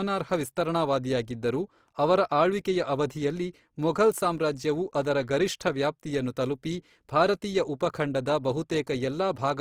ಗಮನಾರ್ಹ ವಿಸ್ತರಣಾವಾದಿಯಾಗಿದ್ದರು, ಅವರ ಆಳ್ವಿಕೆಯ ಅವಧಿಯಲ್ಲಿ, ಮೊಘಲ್ ಸಾಮ್ರಾಜ್ಯವು ಅದರ ಗರಿಷ್ಠ ವ್ಯಾಪ್ತಿಯನ್ನು ತಲುಪಿ, ಭಾರತೀಯ ಉಪಖಂಡದ ಬಹುತೇಕ ಎಲ್ಲಾ